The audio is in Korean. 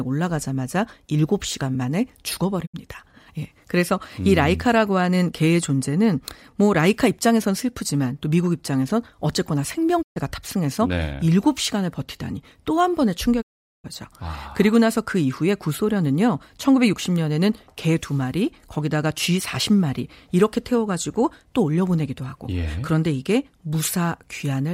올라가자마자 7시간 만에 죽어버립니다. 예. 그래서 이 음. 라이카라고 하는 개의 존재는 뭐 라이카 입장에선 슬프지만 또 미국 입장에선 어쨌거나 생명체가 탑승해서 네. 7시간을 버티다니 또 한 번의 충격이었던 거죠. 아. 그리고 나서 그 이후에 구소련은요. 1960년에는 개 두 마리, 거기다가 쥐 40마리 이렇게 태워 가지고 또 올려보내기도 하고. 예. 그런데 이게 무사 귀환을